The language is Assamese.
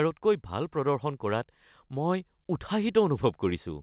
বজাৰতকৈ ভাল প্ৰদৰ্শন কৰাত মই উৎসাহিত অনুভৱ কৰিছোঁ।